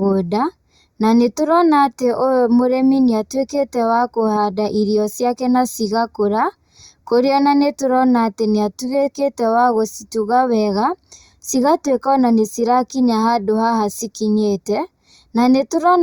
mũgũnda, na nĩtũrona atĩ ũyũ mũrĩmi nĩatuĩkĩte wa kũhanda irio ciake na cigakũra, kũrĩa ona nĩtũrona atĩ nĩatuĩkĩte wa gũcituga wega, cigatuĩka ona nĩcirakinya handũ haha cikinyĩte, na nĩtũrona